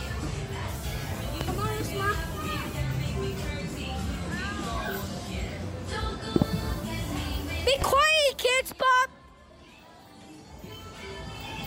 Be quiet, kids, pop.